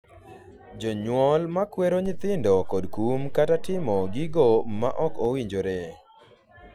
jonyuol ma kwero nyithindo kod kum kata timo gigo ma ok owinjore